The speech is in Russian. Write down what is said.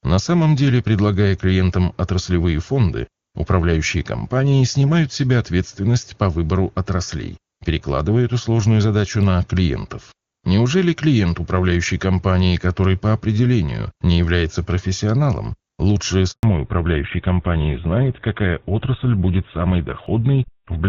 На самом деле, предлагая клиентам отраслевые фонды, управляющие компании снимают с себя ответственность по выбору отраслей, перекладывая эту сложную задачу на клиентов. Неужели клиент управляющий компанией, который по определению не является профессионалом, лучше самой управляющей компании знает, какая отрасль будет самой доходной в